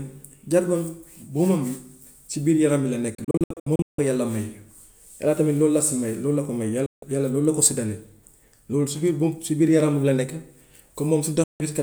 jargoñ buumam yi si biir yaram bi la nekk loolu nag moom la ko yàlla may yàlla tamit loolu la si may loolu la ko may yàl- yàlla loolu la ko séddalee loolu si biir buum si biir yaram bi la nekk comme moom su doxee ba si